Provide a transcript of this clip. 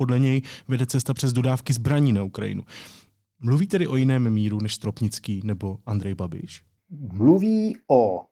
podle něj vede cesta přes dodávky zbraní na Ukrajinu. Mluví tedy o jiném míru než Stropnický nebo Andrej Babiš? mluví o